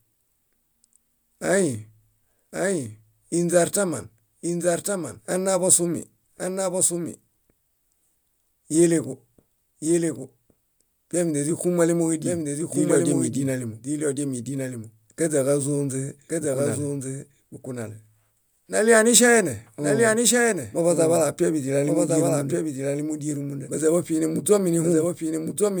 ãĩ, ínźe aritaman aneaḃosumi íleġo. Piaḃinźe źíxumalemoġadien, źiɭie ódiamidinalemo káźaġazonźe bukunale. Naɭianiŝaene? Õõ. Moḃaźaḃalaa piaḃi źíɭalemodien rúmunda. Báźaḃaṗine muźominihũũ;